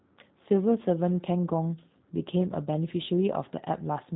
civil servant Ken Gong became A beneficiary of the app last